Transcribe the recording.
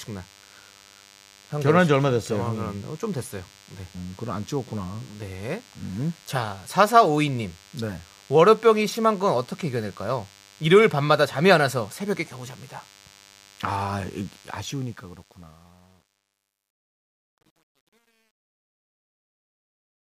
날. 결혼한 지 얼마 됐어요? 네, 결혼한 좀 됐어요. 네. 음, 그럼 안 찍었구나. 네. 음. 자, 4452님. 네. 월요병이 심한 건 어떻게 이겨낼까요? 일요일 밤마다 잠이 안 와서 새벽에 겨우 잡니다. 아, 아쉬우니까 그렇구나. 그리고 이제 일요일에 좀 늦잠을 자시니까